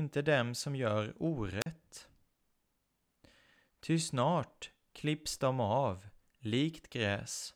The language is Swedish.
inte dem som gör orätt. Ty snart klipps de av, likt gräs,